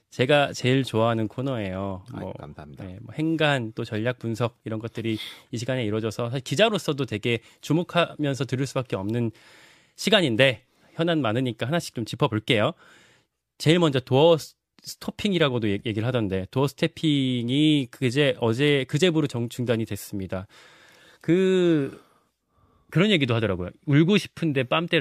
제가 제일 좋아하는 코너예요. 뭐, 아, 감사합니다. 네, 뭐 행간 또 전략 분석 이런 것들이 이 시간에 이루어져서 사실 기자로서도 되게 주목하면서 들을 수밖에 없는 시간인데 현안 많으니까 하나씩 좀 짚어볼게요. 제일 먼저 도어 스토핑이라고도 얘기를 하던데 도어 스태핑이 그제 어제 그제부로 정 중단이 됐습니다. 그 그런 얘기도 하더라고요. 울고 싶은데 뺨